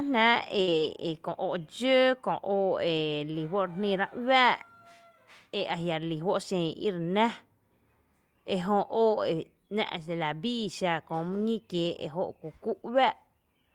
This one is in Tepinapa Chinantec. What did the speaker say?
jnⱥⱥ’ e e köö óo’ dxǿ köö óo’ erelí juó’ re jníra’ uⱥⱥ’ e ajiarelí juó’ exen ire nⱥ ejÖ óó’ e ‘ná’ exa la bii köö mú ñí kiee’ ejó’ kú kú’ uⱥⱥ’